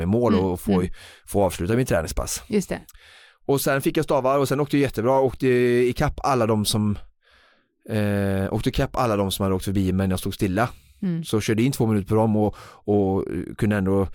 mig mål och, mm, och få, mm. få avsluta min träningspass. Just det. Och sen fick jag stavar och sen åkte jag jättebra, åkte ikapp alla de som Eh, åkte kapp alla de som hade åkt förbi men jag stod stilla. Mm. Så körde in två minuter på dem och, och eh, kunde ändå,